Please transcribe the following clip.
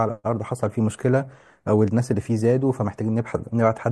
الارض حصل فيه مشكله او الناس اللي فيه زادوا فمحتاجين نبحث نبعت حد